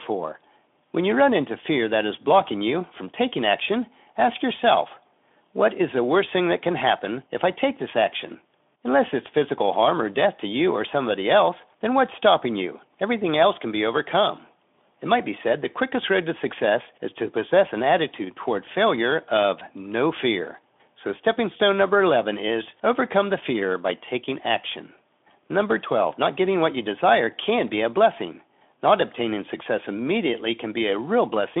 before. When you run into fear that is blocking you from taking action, ask yourself What is the worst thing that can happen if I take this action? Unless it's physical harm or death to you or somebody else, then what's stopping you? Everything else can be overcome. It might be said the quickest road to success is to possess an attitude toward failure of no fear. So, stepping stone number 11 is overcome the fear by taking action. Number 12, not getting what you desire can be a blessing. Not obtaining success immediately can be a real blessing